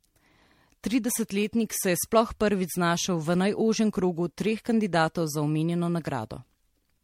Tridesetletnik se je sploh prvič znašel v najožjem krogu treh kandidatov za omenjeno nagrado.